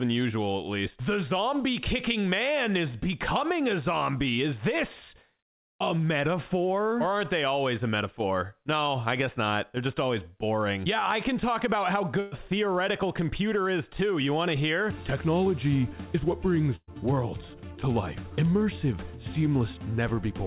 than usual, at least. The zombie kicking man is becoming a zombie. Is this a metaphor? Or aren't they always a metaphor? No, I guess not. They're just always boring. Yeah, I can talk about how good a theoretical computer is too. You want to hear? Technology is what brings worlds to life. Immersive, seamless, never before.